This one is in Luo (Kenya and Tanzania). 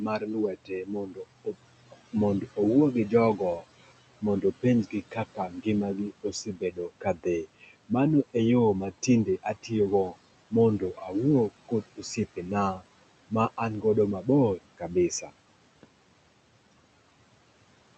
mar lwete mondo mondo owuo gi jogo mondo openj gi kaka ngima gi osebedo ka dhi. Mano e yo ma tinde atiyo go mondo awuo kod osiepe na ma an godo mabor kabisa.